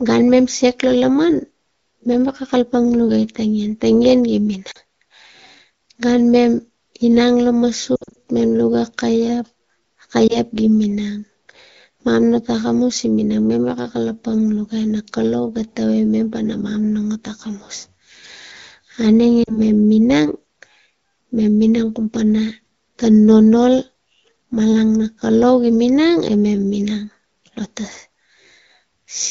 wo mem siak lo laman mem ka kalapang pana tang ien, tang ien gi inang e gan mem hang lo masut mem luga kaiep gi minang mamana ot kamus mema veko kalapang e na kalou ga tavai mem anos e mem eng mema minang tang nonol malang